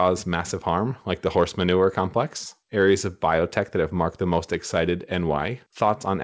cause massive harm, like the horse manure complex, areas of biotech that have marked the most excited and why, thoughts on